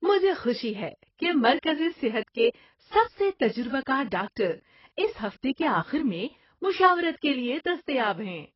مجھے خوشی ہے کہ مرکزِ صحت کے سب سے تجربہ کار ڈاکٹر اس ہفتے کے آخر میں مشاورت کے لیے دستیاب ہیں۔